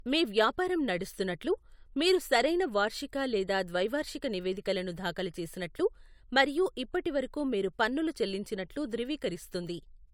మీ వ్యాపారం నడుస్తున్నట్లు, మీరు సరైన వార్షిక లేదా ద్వైవార్షిక నివేదికలను దాఖలు చేసినట్లు, మరియు ఇప్పటివరకు మీరు పన్నులు చెల్లించినట్లు ధృవీకరిస్తుంది.